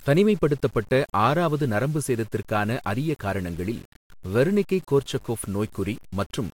தனிமைப்படுத்தப்பட்ட ஆறாவது நரம்பு சேதத்திற்கான அரிய காரணங்களில் வெர்னிக்கி கோர்சகோஃப் நோய்க்குறி மற்றும்